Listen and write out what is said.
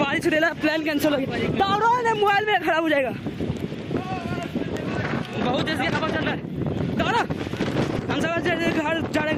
बारिश होने लगा प्लान कैंसिल हो गया मोबाइल में खराब हो जाएगा बहुत जैसे हवा चल रहा है दौड़ा हम सब घर जा रहे